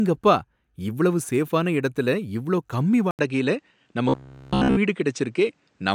அடேங்கப்பா! இவ்வளவு சேஃபான இடத்துல, இவ்ளோ கம்மி வாடகையில நமக்கு அழகான வீடு கிடைச்சிருக்கே!